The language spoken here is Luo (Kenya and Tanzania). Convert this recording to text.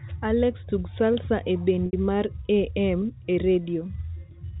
alexa tug salsa e bendi mar a.m. e redio